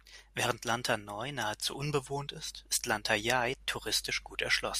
Während Lanta Noi nahezu unbewohnt ist, ist Lanta Yai touristisch gut erschlossen.